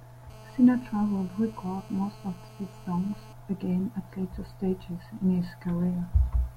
Sinatra would record most of these songs again at later stages in his career.